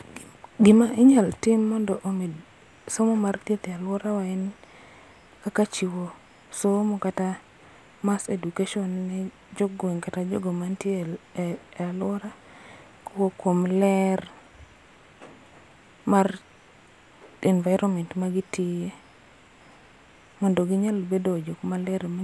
Gima inyal tim mondo omed somo mar thieth e aluorawa en kaka chiwo somo kata mass education ne jogweng' kata jogo mantiere e aluora kowuok kuom ler mar environment magitiye mondo ginyal bedo jok maler ma